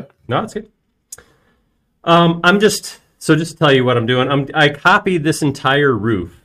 No, it's good. Um, I'm just so just to tell you what I'm doing. I'm I copied this entire roof